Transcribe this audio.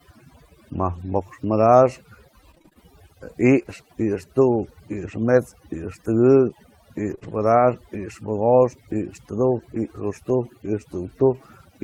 majk mo'ox madaxkë, i'ixë, i'ixë tu'uk, i'ixë mets'kë, i'ixë tëgëk, i'ixë madaxkë, i'ixëmogoxkë, i'ixë tudujkë, i'ixë juxtujkë, i'ixë tuktujk,